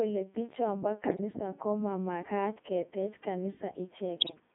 kele bichotok bo kanisa komomakat kotech kaniset icheke.